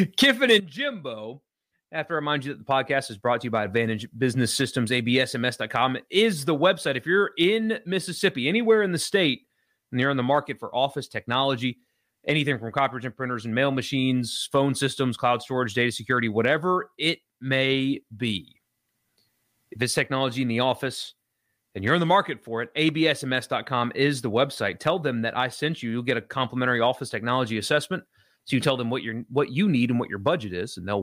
Kiffin and Jimbo. After I remind you that the podcast is brought to you by Advantage Business Systems, ABSMS.com is the website. If you're in Mississippi, anywhere in the state, and you're in the market for office technology, anything from copiers and printers and mail machines, phone systems, cloud storage, data security, whatever it may be. If it's technology in the office, and you're in the market for it, absms.com is the website. Tell them that I sent you. You'll get a complimentary office technology assessment. So you tell them what you what you need and what your budget is, and they'll